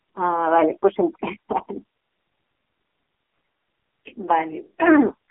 Ah, vale, pues en- vale.